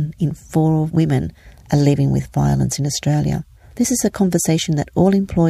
in four women are living with violence in Australia. This is a conversation that all employers